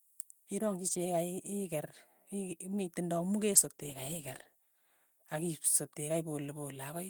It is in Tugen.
iranji chego iger. mi tindo mugee sotee gai iger. agiip sotee gai pole pole